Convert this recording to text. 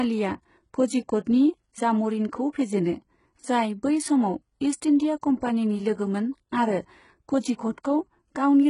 आलीआ क'झिक'डनि जाम'रिनखौ फेजेनो, जाय बै समाव इस्ट इन्डिया कम्पानीनि लोगोमोन आरो क'झिक'डखौ गावनि